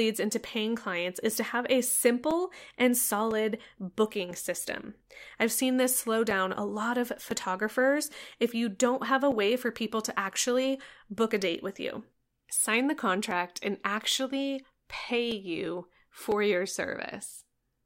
leads into paying clients is to have a simple and solid booking system. I've seen this slow down a lot of photographers if you don't have a way for people to actually book a date with you. Sign the contract and actually pay you for your service.